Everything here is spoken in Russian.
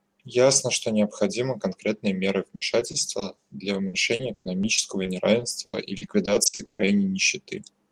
Ясно, что необходимы конкретные меры вмешательства для уменьшения экономического неравенства и ликвидации крайней нищеты.